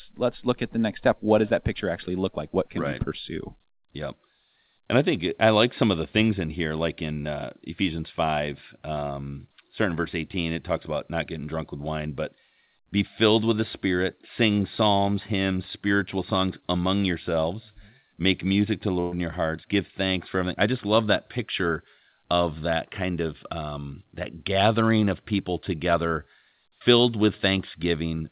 let's look at the next step. What does that picture actually look like? What can right. we pursue? Yep. And I think I like some of the things in here, like in uh, Ephesians five, um, starting verse eighteen. It talks about not getting drunk with wine, but be filled with the Spirit. Sing psalms, hymns, spiritual songs among yourselves. Make music to Lord in your hearts. Give thanks for everything. I just love that picture of that kind of um, that gathering of people together filled with thanksgiving